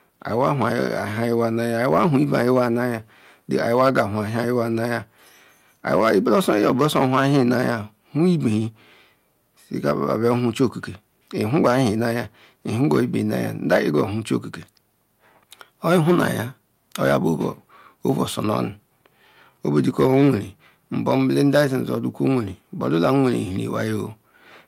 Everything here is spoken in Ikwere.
ayiwa hu ehiaua nu aya ogihea hiwu ibea nu aya ha aywea ga hu ehiem naya ayiwa nye besor hu ema naya hu ibea nuya si korhu choke nigaihre nu aya ihiga uhre naya nda aezi ohu chiywkeke obu ihureye yabu ovu osornonu obedikwe nwere ubom ndai kwiru nwe borlalar nwere ohiri iheai